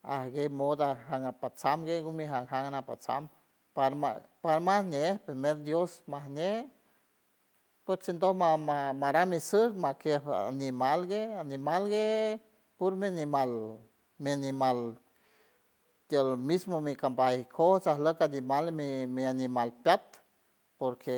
aguer moda amatpasam guey gume ajamaran amatpasam parumant paramant ñej primer dios majñe potsindon maw maran misut makier animal guer animal guer purmeanimal meanimal tialmismo micambairj cosa arloj ti animale mi animale plat porque